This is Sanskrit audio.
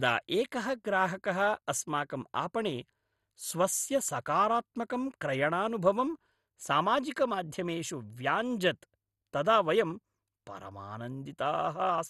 एकः ग्राहकः अस्माकं आपणे स्वस्य सकारात्मकं क्रयणानुभवं सामाजिकमाध्यमेषु व्याञ्जत् तदा वयं परमानन्दिताः आस्म।